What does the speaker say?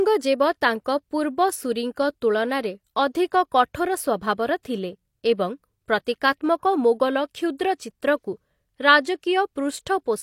ଔରଙ୍ଗଜେବ ତାଙ୍କ ପୂର୍ବସୂରୀଙ୍କ ତୁଳନାରେ ଅଧିକ କଠୋର ସ୍ୱଭାବର ଥିଲେ ଏବଂ ପ୍ରତୀକାତ୍ମକ ମୋଗଲ କ୍ଷୁଦ୍ର ଚିତ୍ରକୁ ରାଜକୀୟ ପୃଷ୍ଠପୋଷକତା